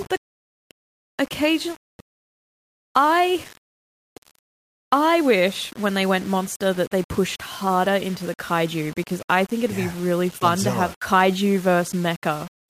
the occasional. I I wish when they went monster that they pushed harder into the kaiju because I think it'd yeah. be really fun Godzilla. to have kaiju versus mecha.